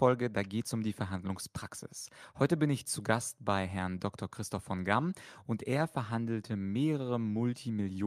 Folge, da geht es um die Verhandlungspraxis. Heute bin ich zu Gast bei Herrn Dr. Christoph von Gamm und er verhandelte mehrere Multimillionen-Deals